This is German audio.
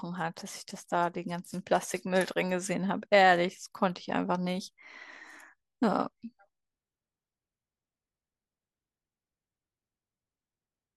hat, dass ich das da den ganzen Plastikmüll drin gesehen habe. Ehrlich, das konnte ich einfach nicht. Ja.